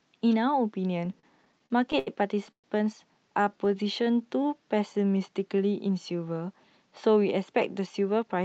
in our opinion market participants are positioned too pessimistically in silver so we expect the silver price